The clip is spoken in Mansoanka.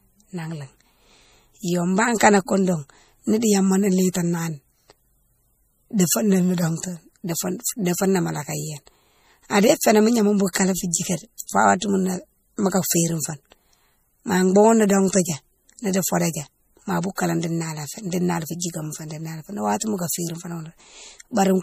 nang léghi. Yo banne kanak goudoung nadi gnama nou litalani di founé no dongtou, di founé mola ka yéne, adé fénan mo gnama boukalé fou djiké fo watiminé mo ka férine foni, ma boughoune no dongtou dja nodi fododia ma boukalé di nala fé, di nala fou djikama fé di nala fé, ni watima moka férine foni, bari